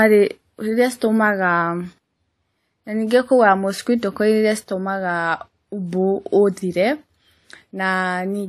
citũmaga mbu ũthire, na